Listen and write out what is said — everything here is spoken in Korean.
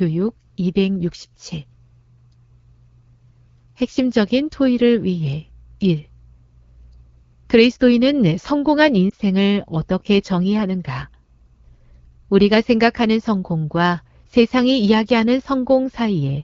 교육 267 핵심적인 토의를 위해 1. 그리스도인은 성공한 인생을 어떻게 정의하는가? 우리가 생각하는 성공과 세상이 이야기하는 성공 사이에